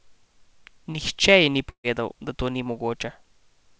Nihče ji ni povedal, da to ni mogoče.